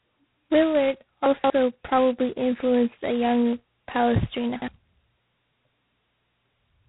Willaert also probably influenced a young Palestrina.